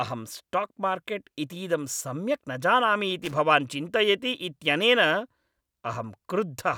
अहं stock market इतीदं सम्यक् न जानामि इति भवान् चिन्तयति इत्यनेन अहं क्रुद्धः।